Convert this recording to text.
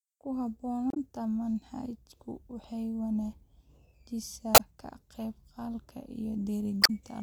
Ku habboonaanta manhajku waxay wanaajisaa ka-qaybgalka iyo dhiirigelinta